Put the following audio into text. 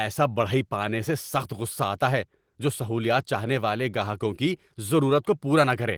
ایسا بڑھئی پانے سے سخت غصہ آتا ہے جو سہولیات چاہنے والے گاہکوں کی ضرورت کو پورا نہ کرے۔